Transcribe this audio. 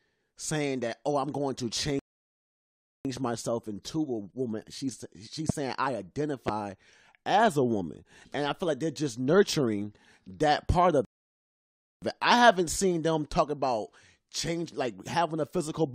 saying that oh i'm going to change myself into a woman she's she's saying i identify as a woman and i feel like they're just nurturing that part of it i haven't seen them talk about change like having a physical